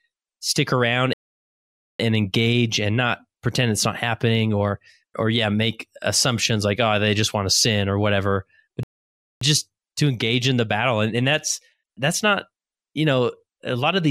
stick around and engage and not pretend it's not happening or or yeah make assumptions like oh they just want to sin or whatever, but just to engage in the battle and, and that's that's not you know a lot of